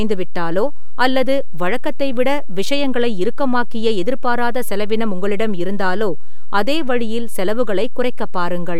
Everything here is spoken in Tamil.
குறைந்துவிட்டாலோ அல்லது வழக்கத்தை விட விஷயங்களை இறுக்கமாக்கிய எதிர்பாராத செலவினம் உங்களிடம் இருந்தாலோ, அதே வழியில் செலவுகளைக் குறைக்கப் பாருங்கள்.